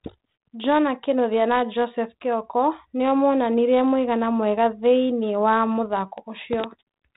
Jonah Kĩnuthia na Josehp Kĩoko nĩo monanirie mũigana mwega thĩĩnĩĩ wa muthako ucio.